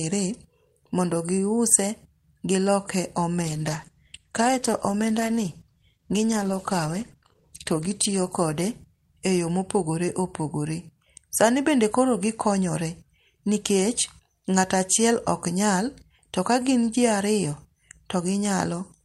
tere mondo giuse giloke omenda, kaeto omendani ginyalo kawe to gitiyo kode e yo mopogore opogore sani bende koro gikonyore nikech ng'at achiel ok nyal to ka gin ji ariyo to ginyalo